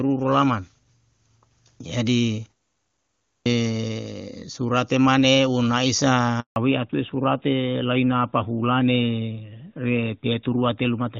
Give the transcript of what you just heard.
ehuweru lama, jadi surate mane onaisa aweate surate laina pahulane re patu rua telu mata